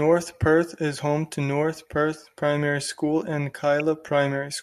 North Perth is home to North Perth Primary School and Kyilla Primary